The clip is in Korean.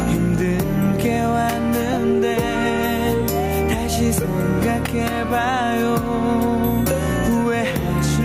힘들게 왔는데 다시 생각해봐요 후회하실